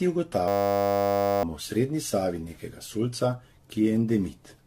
ugotavlja, imamo v srednji Savi nekega sulca, ki je endemit.